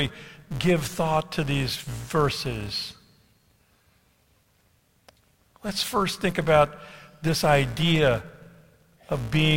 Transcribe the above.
we give thought to these verses, Let's first think about this idea of being